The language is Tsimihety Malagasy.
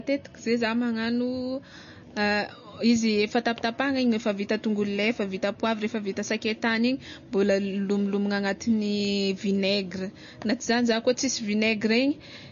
matetiky ze zah magnagno izy efa tapitapahiny efa vita tongolo ley efa vita poavra efa vita sakaitany igny mbola lomagna agnaty vinegra na tsy zany za koa tsisy vinegra igny